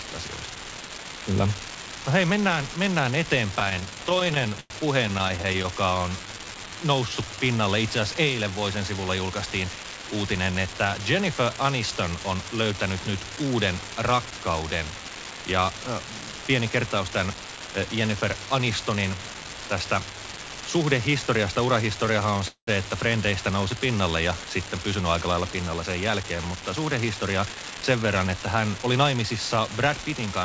näistä asioista. Kyllä. No hei, mennään, mennään eteenpäin. Toinen puheenaihe, joka on noussut pinnalle, itse asiassa eilen Voisen sivulla julkaistiin – uutinen, että Jennifer Aniston on löytänyt nyt uuden rakkauden. Ja pieni kertaus tämän Jennifer Anistonin tästä suhdehistoriasta. Urahistoriahan on se, että Frendeistä nousi pinnalle ja sitten pysynyt aika lailla pinnalla sen jälkeen. Mutta suhdehistoria sen verran, että hän oli naimisissa Brad Pittin